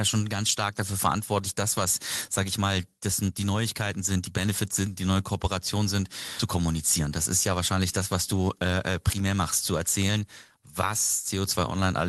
schon ganz stark dafür verantwortlich, das, was, sage ich mal, das sind die Neuigkeiten sind, die Benefits sind, die neue Kooperation sind, zu kommunizieren. Das ist ja wahrscheinlich das, was du äh, äh primär machst, zu erzählen, was CO2 Online